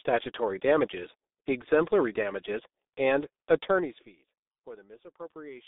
statutory damages, exemplary damages, and attorney's fees for the misappropriation